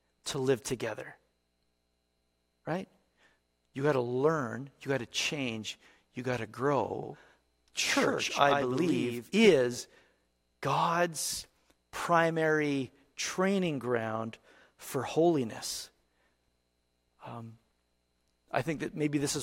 to live together right you gotta learn you gotta change you gotta grow church i believe is god's primary training ground for holiness. Um, I think that maybe this is